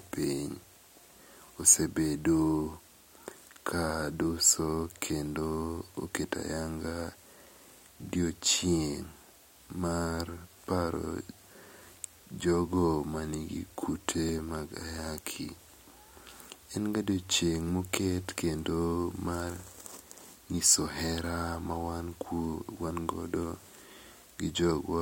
piny osebedo ka doso kendo oketo ayanga diochieng' mar paro jogo manigi kute mag ayaki. Enga odiochieng' moket kendo mar nyiso hera ma wangodo gi jogwa